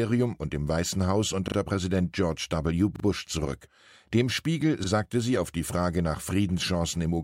und im Weißen Haus unter Präsident George W. Bush zurück. Dem Spiegel sagte sie auf die Frage nach Friedenschancen im